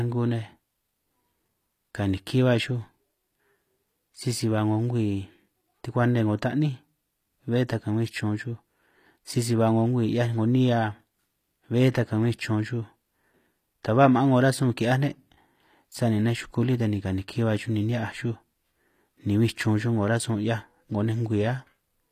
xanku nej ganiki ba xuj, sisi ba 'ngo ngwii tukuane 'ngo ta'níj bé ta kabin chun xuj, sisi ba 'ngo ngwii 'hiaj 'ngo nihia bé ta kabin chun xuj, ta ba maan 'ngo rasun ki'hiaj ne' sani nej yuku lí ta ni kaniniki ba xuj, ni ni'hiaj xuj ni bin chun xuj 'ngo rasun 'hiaj 'ngo nej ngwii áj.